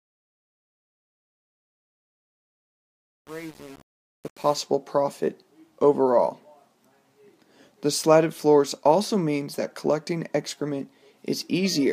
more possible piglets per sow, raising the possible profit overall. The slatted floors also means that collecting excrement is easier,